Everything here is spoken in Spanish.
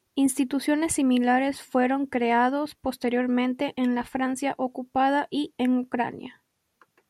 Instituciones similares fueron creados posteriormente en la Francia ocupada y en Ucrania.